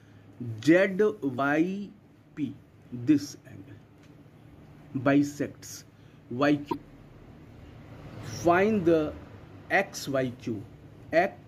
this angle bisects yq find the xyq x